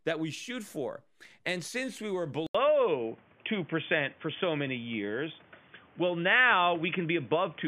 that we shoot for. And since we were below 2% for so many years, well, now we can be above